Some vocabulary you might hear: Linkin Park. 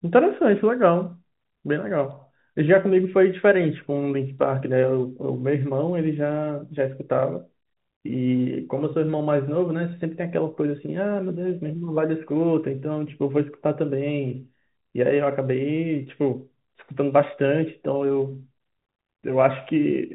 Interessante, legal. Bem legal. Já comigo foi diferente com o Link Park, né? O, o meu irmão, ele já já escutava. E como eu sou irmão mais novo, né? Você Sempre tem aquela coisa assim, ah, meu Deus, meu irmão vai da escuta, então, tipo, eu vou escutar também. E aí eu acabei, tipo, escutando bastante, então eu, eu acho que